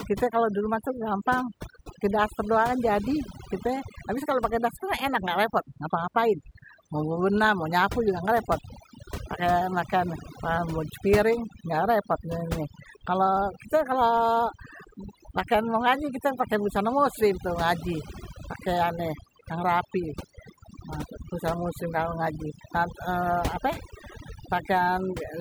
kalau di rumah itu gampang, pake duster doangnya jadi. Tapi kalau pake duster enak, enggak repot, ngapain-ngapain. Mau bebenam, mau nyapu juga enggak repot. Pake pakaian mao cuci piring, enggak repot. Kalau pakaian mau ngaji, kite pake busana muslim, ngaji. Pakaiannya yang rapi, busana muslim kalau ngaji. pakaiannya